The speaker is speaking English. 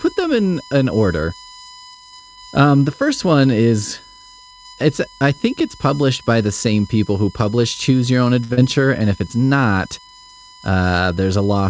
put them in an order. Um, the first one is it's I think it's published by the same people who published Choose Your Own Adventure, and if it's not, uh, there's a